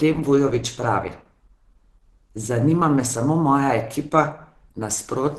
tem Vujović pravi: "Zanima me samo moja ekipa, nasprotna